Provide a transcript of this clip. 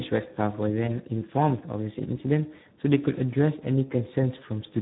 west staff were then informed of the incident so they could address any concerns from